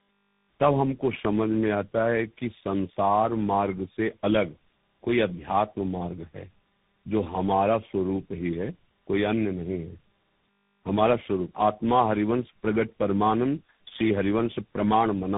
तब हमको समझ में आता है कि संसार मार्ग से अलग कोई अध्यात्म मार्ग है जो हमारा स्वरूप ही है कोई अन्य नहीं है हमारा स्वरूप आत्मा हरिवंश प्रगट परमानंद श्री हरिवंश प्रमाण मनम